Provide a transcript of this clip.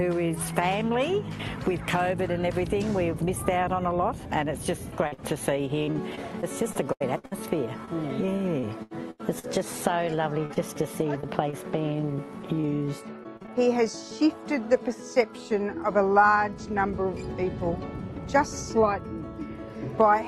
who is family. With COVID and everything, we've missed out on a lot, and it's just great to see him. It's just a great atmosphere. Mm. Yeah. It's just so lovely just to see the place being used he has shifted the perception of a large number of people just slightly by